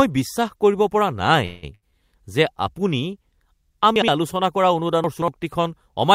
বিশ্বাস কৰিব পৰা নাই যে আপুনি আমি আলোচনা কৰা অনুদানৰ চুক্তিখন